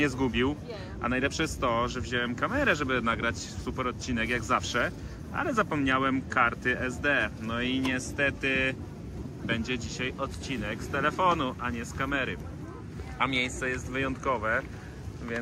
nie zgubił. A najlepsze jest to, że wziąłem kamerę, żeby nagrać super odcinek jak zawsze, ale zapomniałem karty SD. No i niestety będzie dzisiaj odcinek z telefonu, a nie z kamery. A miejsce jest wyjątkowe,